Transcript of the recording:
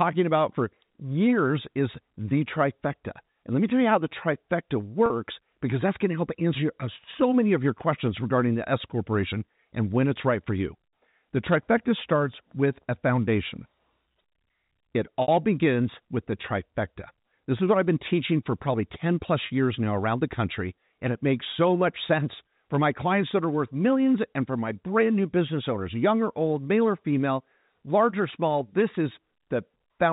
talking about for years is the trifecta. And let me tell you how the trifecta works, because that's going to help answer your, uh, so many of your questions regarding the S Corporation and when it's right for you. The trifecta starts with a foundation. It all begins with the trifecta. This is what I've been teaching for probably 10 plus years now around the country, and it makes so much sense for my clients that are worth millions and for my brand new business owners, young or old, male or female, large or small. This is the